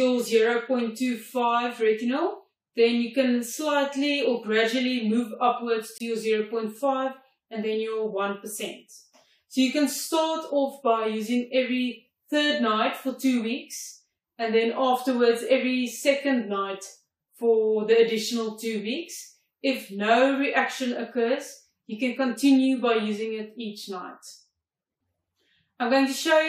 your 0.25 retinol. Then you can slightly or gradually move upwards to your 0.5 and then your 1%. So you can start off by using every third night for two weeks and then afterwards every second night for the additional two weeks. If no reaction occurs, you can continue by using it each night. I'm going to show you